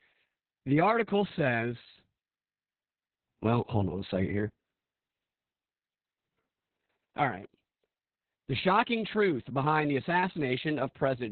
The article says, well, hold on a second here. All right. The shocking truth behind the assassination of President